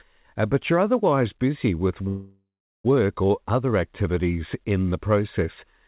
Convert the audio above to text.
uh, but you're otherwise busy with work or other activities in the process.